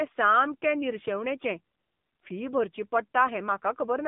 सामकें निरशेवणेचें, फी भरची पडटा हें म्हाका खबर